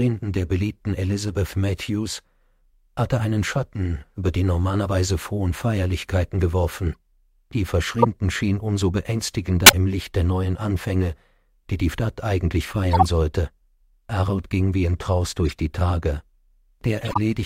Verschwinden der beliebten Elizabeth Matthews hatte einen Schatten über die normalerweise frohen Feierlichkeiten geworfen, die verschrinden schien umso beängstigender im Licht der neuen Anfänge, die die Stadt eigentlich feiern sollte. Harold ging wie in Traus durch die Tage. Der erledigte